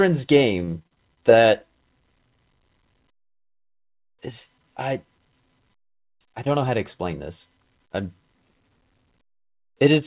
game that is I I don't know how to explain this. I'm it is